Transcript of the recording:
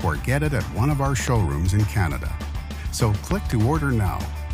or get it at one of our showrooms in Canada. So click to order now